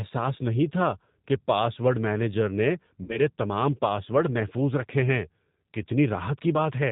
احساس نہیں تھا کہ پاس ورڈ مینیجر نے تمام پاس ورڈ محفوظ رکھے ہیں۔ کتنی راحت کی بات ہے!